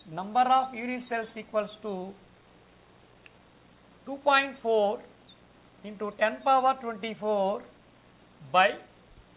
number of unit cells equals to 2.4 into 10 power 24 by